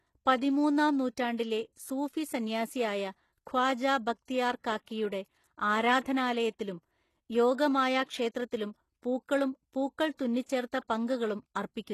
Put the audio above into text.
പതിമൂന്നാം നൂറ്റാണ്ടിലെ സൂഫിസന്യാസിയായ ഖ്വാജാ ബക്തിയാർ കാക്കിയുടെ ആരാധനാലയത്തിലും യോഗമായാക്ഷേത്രത്തിലും പൂക്കളും പൂക്കൾ തുന്നിച്ചേർത്ത പങ്കകളും അർപ്പിക്കുന്നു.